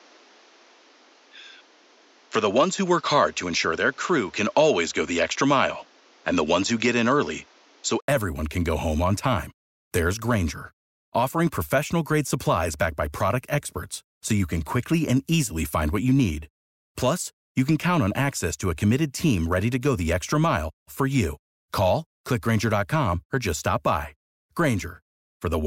For the ones who work hard to ensure their crew can always go the extra mile, and the ones who get in early so everyone can go home on time, there's Grainger, offering professional grade supplies backed by product experts so you can quickly and easily find what you need. Plus, you can count on access to a committed team ready to go the extra mile for you. Call, clickgrainger.com, or just stop by. Grainger, for the